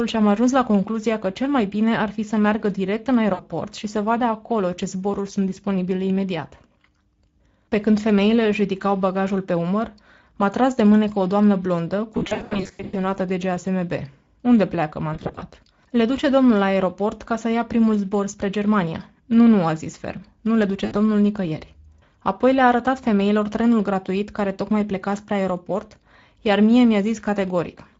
și am ajuns la concluzia că cel mai bine ar fi să meargă direct în aeroport și să vadă acolo ce zboruri sunt disponibile imediat. Pe când femeile își ridicau bagajul pe umăr, m-a tras de mânecă o doamnă blondă cu geacă inscripționată de G.S.M.B. Unde pleacă?" m-a întrebat. Le duce domnul la aeroport ca să ia primul zbor spre Germania." Nu, nu," a zis ferm. Nu le duce domnul nicăieri." Apoi le-a arătat femeilor trenul gratuit care tocmai pleca spre aeroport, iar mie mi-a zis categoric.